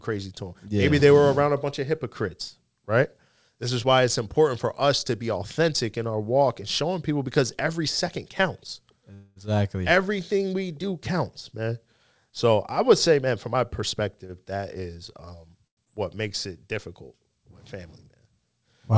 crazy to them. Yeah. Maybe they were around a bunch of hypocrites, right? This is why it's important for us to be authentic in our walk and showing people because every second counts. Exactly. Everything we do counts, man. So I would say, man, from my perspective, that is um, what makes it difficult with family, man.